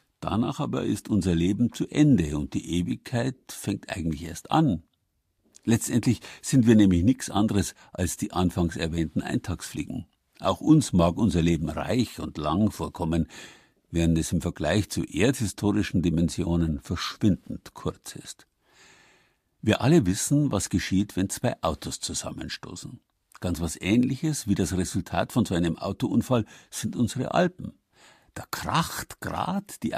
Danach aber ist unser Leben zu Ende und die Ewigkeit fängt eigentlich erst an. Letztendlich sind wir nämlich nichts anderes als die anfangs erwähnten Eintagsfliegen. Auch uns mag unser Leben reich und lang vorkommen, während es im Vergleich zu erdhistorischen Dimensionen verschwindend kurz ist. Wir alle wissen, was geschieht, wenn zwei Autos zusammenstoßen. Ganz was Ähnliches wie das Resultat von so einem Autounfall sind unsere Alpen. Da kracht grad die